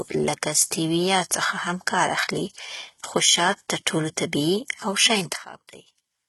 لکه سټیویا څخه هم کار اخلي، خو شات تر ټولو طبیعي او ښه انتخاب دی.